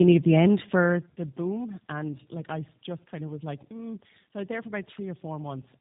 of the end for the boom. And like I just kind of was like, mm. so I was there for about three or four months